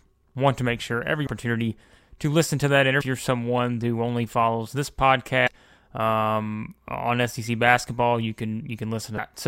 Want to make sure everyone opportunity to listen to that interview. you're someone who only follows this podcast um, on SEC basketball, you can you can listen to that.